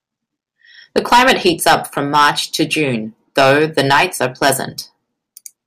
The climate heats up from March to June, though the nights are pleasant.